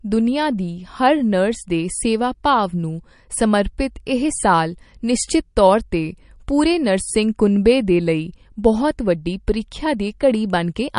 ਦੁਨੀਆਂ ਦੀ ਹਰ ਨਰਸ ਦੇ ਸੇਵਾ ਭਾਵ ਨੂੰ ਸਮਰਪਿਤ ਇਹ ਸਾਲ ਨਿਸ਼ਚਿਤ ਤੌਰ ਤੇ ਪੂਰੇ ਨਰਸਿੰਗ ਕੁਨਬੇ ਦੇ ਲਈ ਬਹੁਤ ਵੱਡੀ ਪ੍ਰੀਖਿਆ ਦੀ ਘੜੀ ਬਣ ਕੇ